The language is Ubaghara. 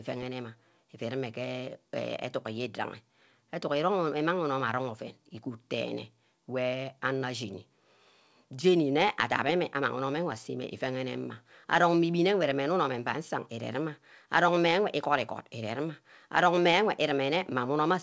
ivagne- mma nne adak aseme unum wor ivagne mmeh edunk orwidaghi edunk imang unum arung oven igod denne wey anor ashini jeni nne adam ewe amang enwe aseme iveg-nne mma arung mmeh ibine enweh nne unumeh unum mmangsang ire-ruma arong enwe igod-igod ire ruma arong mme enwe ivu rumeh nne yeni mma unum meh